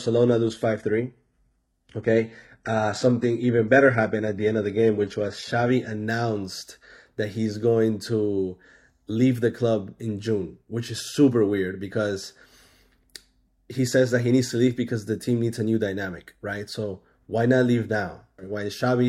Barcelona lose 5 3. Okay. Uh, something even better happened at the end of the game, which was Xavi announced that he's going to leave the club in June, which is super weird because he says that he needs to leave because the team needs a new dynamic, right? So why not leave now? Why is Xavi